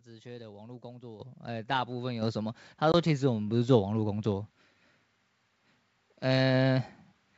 职缺的网络工作，哎，大部分有什么？他说其实我们不是做网络工作，嗯，